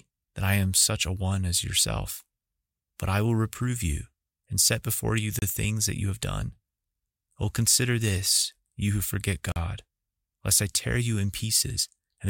that I am such a one as yourself. But I will reprove you and set before you the things that you have done. Oh, consider this, you who forget God, lest I tear you in pieces and